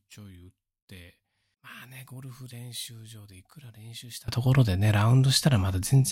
ちょい打って、まあね、ゴルフ練習場でいくら練習したところでね、ラウンドしたらまだ全